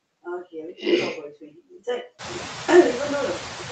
uh he everytime talk about this when he inside even though the okay